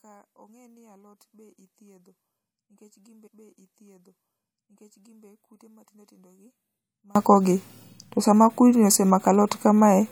nyaka ong'e ni alot be ithiedho, nikech gin be kute matindo tindo gi makogi. To sama kudni osemako alot kamae,